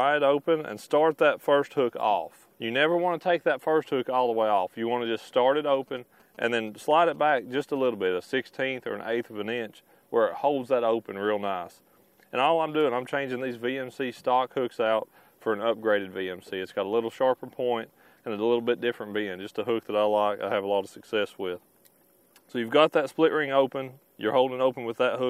pry it open and start that first hook off. You never want to take that first hook all the way off. You want to just start it open and then slide it back just a little bit, a 16th or an eighth of an inch, where it holds that open real nice. And all I'm doing, I'm changing these VMC stock hooks out for an upgraded VMC. It's got a little sharper point and a little bit different bend, just a hook that I like, I have a lot of success with. So you've got that split ring open, you're holding open with that hook